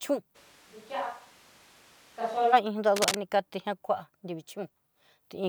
chón nrutuá casuela iin daduani kati jan koa nrivii chón iin